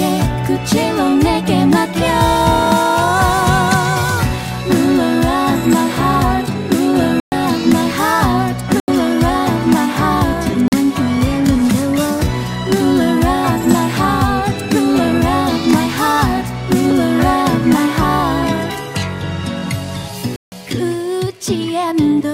GM the